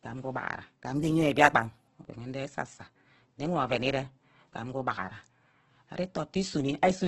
gam ku ubaghara gam ge eyoi mbiakpan wor ovene ndege ese-sa, nne wor oven ire gam gu ubaghara, ari tod ke isunne, ari sunor